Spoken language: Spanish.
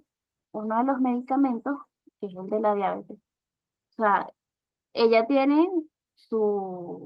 uno de los medicamentos, que es el de la diabetes. O sea, ella tiene su...